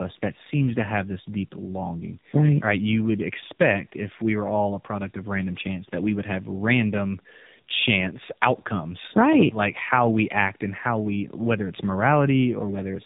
us that seems to have this deep longing right right you would expect if we were all a product of random chance that we would have random chance outcomes right like how we act and how we whether it's morality or whether it's